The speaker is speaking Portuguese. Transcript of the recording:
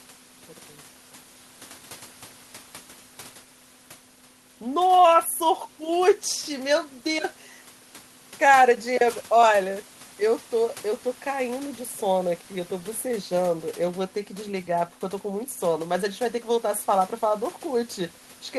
Nossa, Orkut! Meu Deus! Cara, Diego, olha, eu tô, eu tô caindo de sono aqui, eu tô bocejando. Eu vou ter que desligar porque eu tô com muito sono, mas a gente vai ter que voltar a se falar pra falar do Orkut.